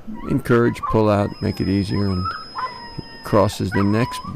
encourage, pull out, make it easier. And it crosses the next